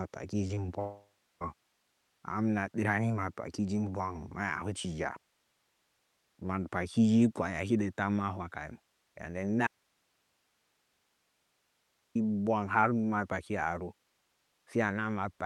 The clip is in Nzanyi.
matpakijen bwang ahɨmna dɨryani matpakejen bwang hɨchi ja nla pakijing hidə tan maa hwakanə ya nden ndɨdangəkin bwang har matpaki haaru sai ya naha matpaki